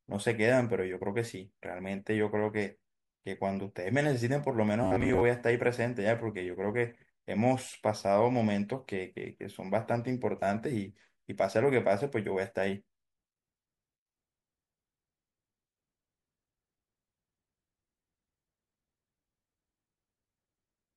no se quedan, pero yo creo que sí. Realmente yo creo que, que cuando ustedes me necesiten, por lo menos a mí, yo voy a estar ahí presente ya, porque yo creo que hemos pasado momentos que, que, que son bastante importantes y, y pase lo que pase, pues yo voy a estar ahí.